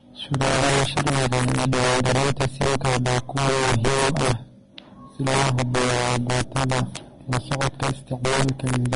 waa kuwo muhiim ah si loo hubiyo badbaadada, la socodka isticmaalka